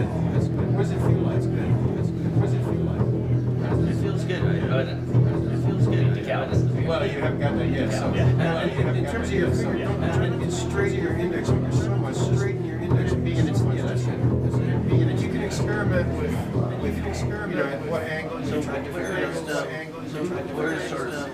know, that's good. That's good. What does it feel like? It feels good. Right? I need to count. Well, you haven't got that yet. So, yeah. and in, in terms of your finger, don't try not to straighten your index finger so much. Just let it be, and it's yeah, that's good. That's good. And you can experiment with with, you know, at what angles so you try different where angles. Is, um,